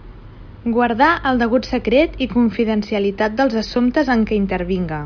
Guardar el degut secret i confidencialitat dels assumptes en què intervinga.